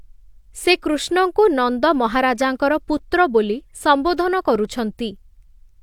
ସେ କୃଷ୍ଣଙ୍କୁ ନନ୍ଦ ମହାରାଜାଙ୍କର ପୁତ୍ର ବୋଲି ସମ୍ଵୋଧନ କରୁଛନ୍ତି ।